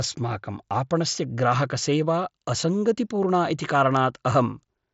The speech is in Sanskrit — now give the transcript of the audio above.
अस्माकम् आपणस्य ग्राहकसेवा असङ्गतिपूर्णा इति कारणात् अहं